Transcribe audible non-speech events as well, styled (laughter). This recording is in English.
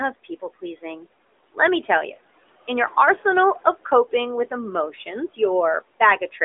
(sighs) of people pleasing. Let me tell you, in your arsenal of coping with emotions, your bag of